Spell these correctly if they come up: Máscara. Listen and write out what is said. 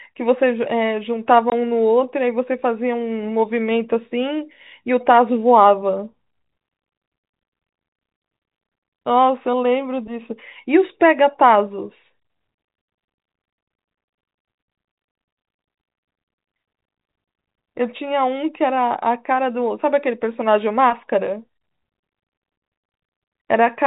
que você ju- eh, juntava um no outro, e aí você fazia um movimento assim e o tazo voava. Nossa, eu lembro disso. E os pega-tazos? Eu tinha um que era a cara do. Sabe aquele personagem Máscara? Era a